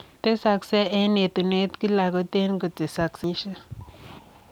Tesaksei eng etuneet kila kotee kotesaksei kenyisiek.